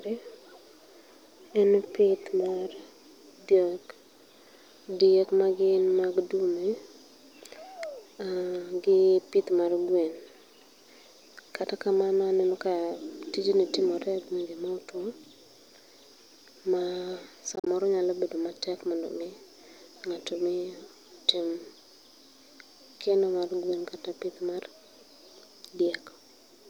en pith mar diek. Diek magin mag dume aah, gi pith mar gwen. Kata kamano aneno ka tijni timore e gwenge ma otuo ma samoro nyalo bedo matek mondo mi ng'ato mi otim keno mar diel kata pith mar diek